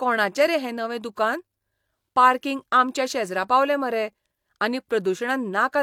कोणाचें रे हें नवें दुकान? पार्किंग आमच्या शेजरा पावलें मरे, आनी प्रदूशणान नाका